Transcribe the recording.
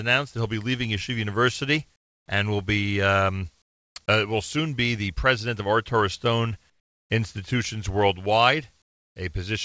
announced that he'll be leaving Yeshiva University and will be um, uh, will soon be the president of Ohr Torah Stone institutions worldwide, a position